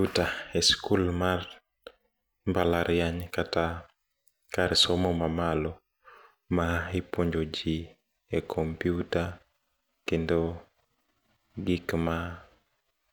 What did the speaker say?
e skul mar mbala riany kata kar somo mamalo, maipuonjo jii e kompyuta kendo gikma